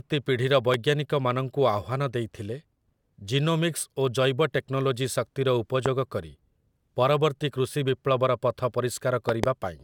ପିଢ଼ିର ବୈଜ୍ଞାନିକମାନଙ୍କୁ ଆହ୍ଵାନ ଦେଇଥିଲେ, 'ଜିନୋମିକ୍ସ' ଓ ଜୈବଟେକ୍ନୋଲୋଜି ଶକ୍ତିର ଉପଯୋଗ କରି ପରବର୍ତ୍ତୀ କୃଷି ବିପ୍ଲବର ପଥ ପରିଷ୍କାର କରିବା ପାଇଁ ।